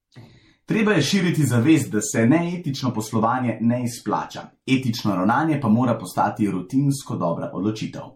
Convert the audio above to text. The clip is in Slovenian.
Treba je širiti zavest, da se neetično poslovanje ne izplača, etično ravnanje pa mora postati rutinsko dobra odločitev.